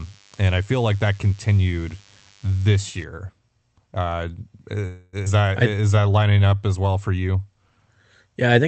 and I feel like that continued this year. Uh, is that I, is that lining up as well for you? Yeah, I